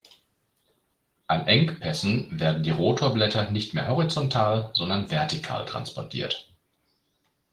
An Engpässen werden die Rotorblätter nicht mehr horizontal, sondern vertikal transportiert.